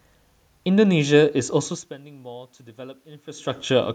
Indonesia is also spending more to develop infrastructure